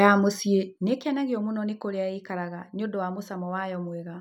ya mũciĩ nĩ ĩkenagio mũno nĩ kũrĩa ĩikaraga nĩ ũndũ wa mũcamo wayo mwega.